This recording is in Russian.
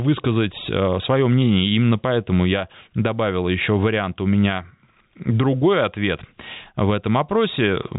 высказать э, свое мнение. именно поэтому я добавил еще вариант у меня другой ответ в этом опросе.